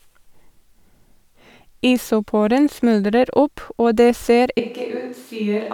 Isoporen smuldrer opp, og det ser ikke ut, sier